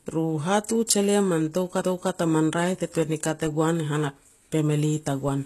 ru hatuj elia man toukat a man raeh, te tuan kat e guan han a family tagoan.